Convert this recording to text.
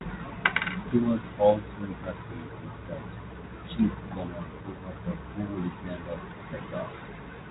He was also entrusted with the chief command over the whole island of Cyprus.